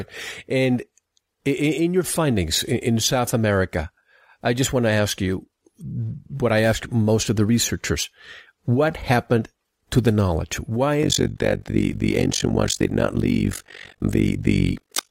And in, in your findings in, in South America, I just want to ask you what I ask most of the researchers: What happened to the knowledge? Why is it that the, the ancient ones did not leave the, the,